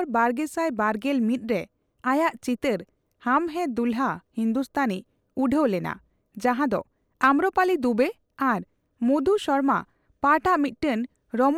ᱵᱟᱨᱜᱮᱥᱟᱭ ᱵᱟᱨᱜᱮᱞ ᱢᱤᱛ ᱨᱮ, ᱟᱭᱟᱜ ᱪᱤᱛᱟᱹᱨ ᱦᱟᱢ ᱦᱮᱭ ᱫᱩᱞᱦᱟ ᱦᱤᱱᱫᱩᱥᱛᱷᱟᱱᱤ ᱩᱰᱷᱟᱣ ᱞᱮᱱᱟ, ᱡᱟᱦᱟᱸ ᱫᱚ ᱟᱢᱢᱨᱚᱯᱟᱞᱤ ᱫᱩᱵᱮ ᱟᱨ ᱢᱚᱫᱷᱩ ᱥᱚᱨᱢᱟ ᱯᱟᱴᱷᱼᱟᱜ ᱢᱤᱫᱴᱟᱝ